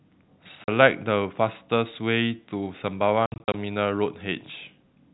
select the fastest way to Sembawang Terminal Road H